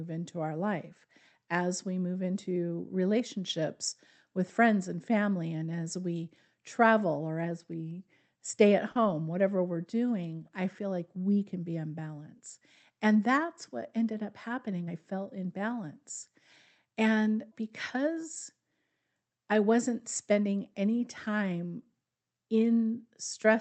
into our life, as we move into relationships with friends and family and as we travel or as we stay at home, whatever we're doing, I feel like we can be in balance. And that's what ended up happening. I felt in balance. And because I wasn't spending any time in stress